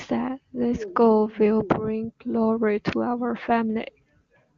said, This girl will bring glory to our family.